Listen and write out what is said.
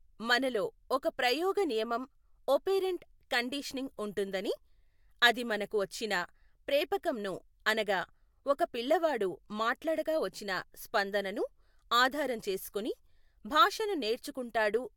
మనలో ఒక ప్రయోగ నియమం ఒపేరంట్ కండిషనింగ్ ఉంటుందని, అది మనకు వచ్చిన ప్రేపకంను అనగా ఒక పిల్లవాడు మాట్లాడగా వచ్చిన స్పందనను ఆధారం చేసుకుని భాషను నేర్చుకుంటాడు